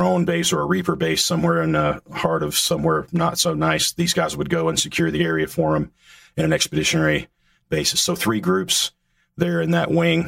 drone base or a Reaper base somewhere in the heart of somewhere not so nice, these guys would go and secure the area for them in an expeditionary basis. So, three groups there in that wing.